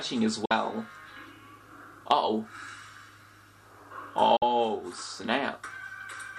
touching as well. Uh oh. Oh, snap.